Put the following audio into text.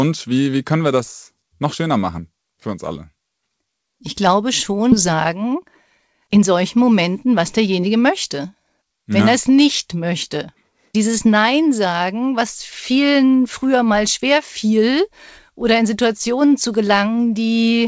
Wunsch, wie, wie können wir das noch schöner machen für uns alle? Ich glaube schon sagen, in solchen Momenten, was derjenige möchte. Wenn ja. er es nicht möchte. Dieses Nein sagen, was vielen früher mal schwer fiel oder in Situationen zu gelangen, die